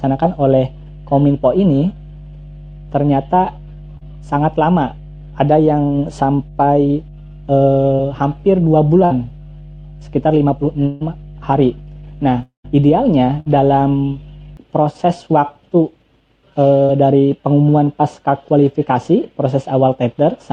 dilaksanakan oleh Kominfo ini ternyata sangat lama. Ada yang sampai eh, hampir dua bulan, sekitar 56 hari. Nah idealnya dalam proses waktu eh, dari pengumuman pasca kualifikasi, proses awal tender